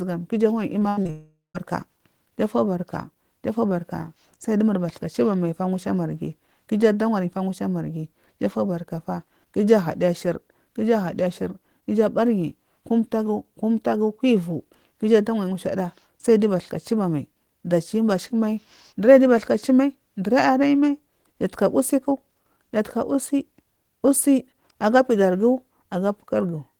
zugam ku iju anayi imani afubarka iju afubarka suyi dumur bathka chuba mai fa ngusha marghi ku iju aduwariyi ngusha marghi ku iju aduwariyi ngusha marghi ku iju anayi fa ku iju ahidiya ashir ku iju achidiya ashur ku iju abariyi ko mbagu ko mtagu koi vu usim ngushada sai giyu bathka duba mayi mbashikimai ndur ayi giyu bathka chiba mayi su arayimai ja taga usiku ja ta ga usiku usiku aga pidargu agu purigu.